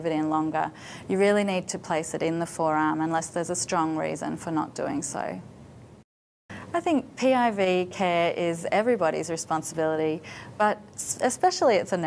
it in longer, you really need to place it in the forearm unless there's a strong reason for not doing so. I think PIV care is everybody's responsibility, but especially it's a